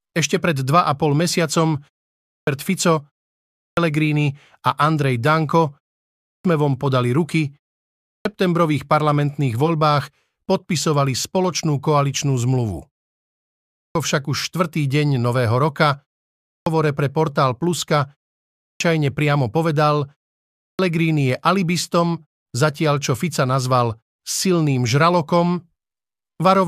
Ešte pred 2,5 mesiacom Robert Fico, Pellegrini a Andrej Danko s úsmevom podali ruky, keď septembrových parlamentných voľbách podpisovali spoločnú koaličnú zmluvu. však už štvrtý deň nového roka v rozhovore pre portál Pluska nezvyčajne priamo povedal, Pellegrini je alibistom, zatiaľ čo Fica nazval silným žralokom, varoval